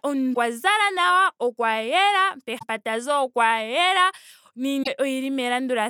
omuntu okwa zala nawa. okwa yela. pehala mpa tazi okwa yela. niinima ye oyili melandulathano